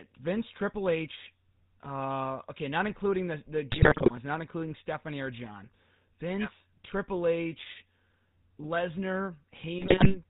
Vince, Triple H, uh, okay, not including the, the Jericho ones, not including Stephanie or John. Vince, Triple H, Lesnar, Heyman,